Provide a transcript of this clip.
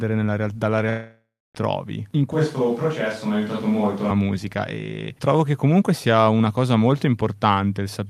real- dalla realtà trovi. In questo processo mi ha aiutato molto la musica e trovo che comunque sia una cosa molto importante il saper